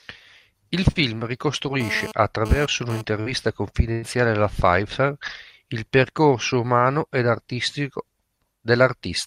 Il film ricostruisce, attraverso un'intervista confidenziale alla Pfeiffer, il percorso umano ed artistico dell'artista.